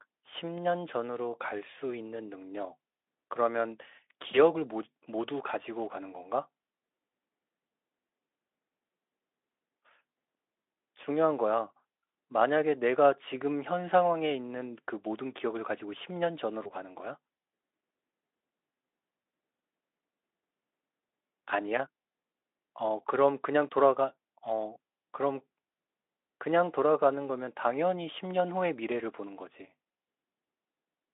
10년 전으로 갈 수 있는 능력. 그러면 기억을 모, 모두 가지고 가는 건가? 중요한 거야. 만약에 내가 지금 현 상황에 있는 그 모든 기억을 가지고 10년 전으로 가는 거야? 아니야? 어, 그럼 그냥 돌아가, 어, 그럼 그냥 돌아가는 거면 당연히 10년 후의 미래를 보는 거지.